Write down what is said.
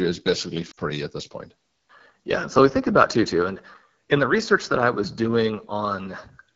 is basically free at this point. Yeah. So we think about Tutu, and in the research that I was doing on